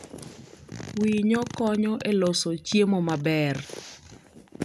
Winyo konyo e loso chiemo maber.